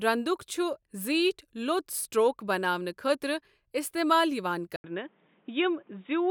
رنٛدُک چھُ زیٖٹھۍ، لوٚت سٹروک بناونہٕ خٲطرٕ استعمال یِوان کرنہٕ، یِم زیوٗٹھ